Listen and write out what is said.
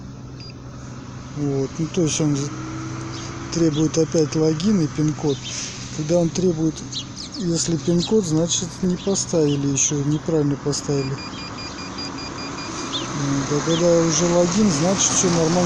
Вот, ну то есть он требует опять логин и пин-код. Когда он требует если пин-код, значит не поставили еще, неправильно поставили. Да когда уже логин, значит все нормально